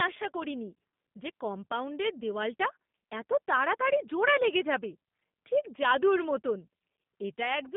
আশা করিনি যে কম্পাউণ্ডের দেওয়ালটা এত তাড়াতাড়ি জোড়া লেগে যাবে । ঠিক জাদুর মতন! এটা একজন